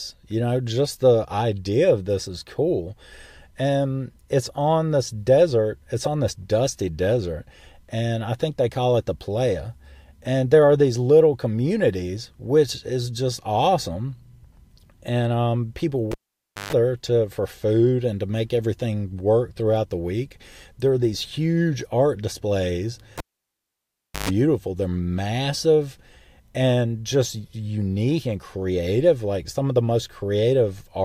You know, just the idea of this is cool. And it's on this desert, it's on this dusty desert. And I think they call it the playa. And there are these little communities, which is just awesome. And um, people together to for food and to make everything work throughout the week. There are these huge art displays beautiful. They're massive and just unique and creative, like some of the most creative